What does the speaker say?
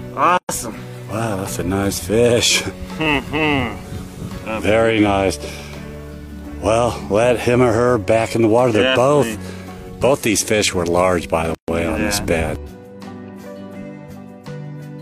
Awesome. Wow, that's a nice fish. Hmm, hmm. Uh, Very nice. Well, let him or her back in the water. They're both, both these fish were large, by the way, on yeah. this bed.